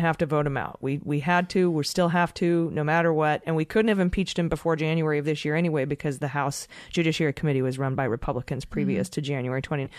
have to vote him out. We, we had to, we still have to no matter what. And we couldn't have impeached him before January of this year anyway, because the House Judiciary Committee was run by Republicans mm-hmm. previous mm-hmm. to January 2019.